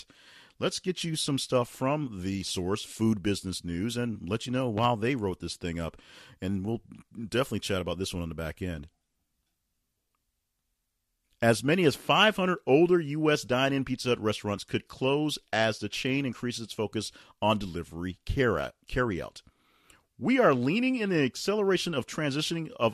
let's get you some stuff from the source, Food Business News, and let you know while they wrote this thing up. And we'll definitely chat about this one on the back end. As many as 500 older U.S. dine in Pizza Hut restaurants could close as the chain increases its focus on delivery carryout. We are leaning in the acceleration of transitioning of